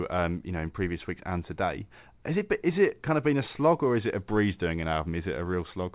um, you know, in previous weeks and today. Is it is it kind of been a slog or is it a breeze doing an album? Is it a real slog?